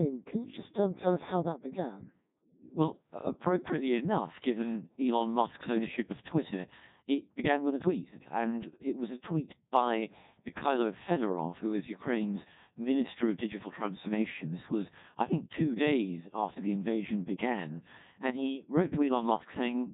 Can you just um, tell us how that began? Well, appropriately enough, given Elon Musk's ownership of Twitter, it began with a tweet. And it was a tweet by Mikhailo Fedorov, who is Ukraine's Minister of Digital Transformation. This was, I think, two days after the invasion began. And he wrote to Elon Musk saying,